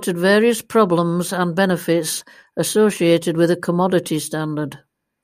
various problems and benefits associated with a commodity standard.